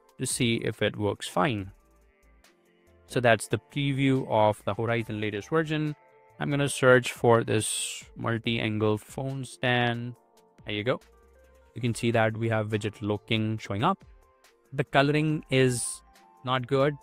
to see if it works fine. So that's the preview of the Horizon latest version. I'm going to search for this multi-angle phone stand. There you go. You can see that we have widget looking showing up. The coloring is not good